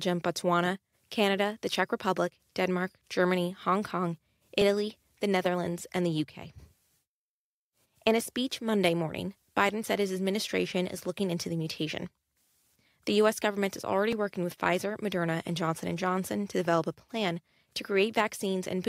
Botswana, Canada, the Czech Republic, Denmark, Germany, Hong Kong, Italy, the Netherlands, and the UK. In a speech Monday morning, Biden said his administration is looking into the mutation. The US government is already working with Pfizer, Moderna, and Johnson & Johnson to develop a plan to create vaccines and